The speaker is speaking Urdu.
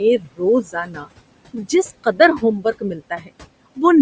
روزانہ جس قدر ہوم ورک ملتا ہے وہ